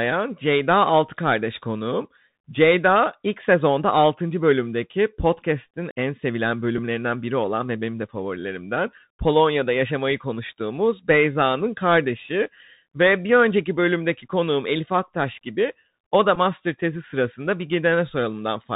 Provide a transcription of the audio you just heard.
Ceyda Altı kardeş konuğum. Ceyda ilk sezonda 6. bölümdeki podcast'in en sevilen bölümlerinden biri olan ve benim de favorilerimden Polonya'da yaşamayı konuştuğumuz Beyza'nın kardeşi ve bir önceki bölümdeki konuğum Elif Aktaş gibi o da master tezi sırasında bir gidene soralımdan